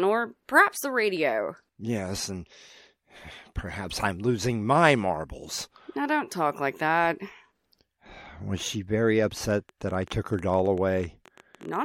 or perhaps the radio. Yes, and perhaps I'm losing my marbles. Now, don't talk like that. Was she very upset that I took her doll away? Not